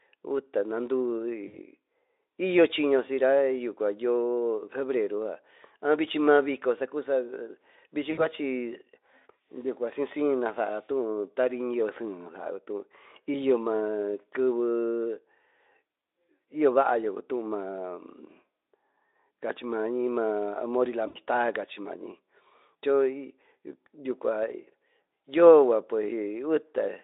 Uta iyo chiño siyra yucua yoo febrero yucua abril chima bico bichy cuachy maa bico bichi nasararyo tary nayeve seen saayo y yo maa keve y yo vaayo cuutú cachi maañi amor y la amistad cachi mañi choo yucua yo yucua uta